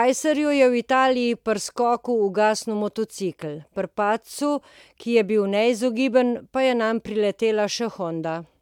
Gajserju je v Italiji pri skoku ugasnil motocikel, pri padcu, ki je bil neizogiben, pa je nanj priletela še honda.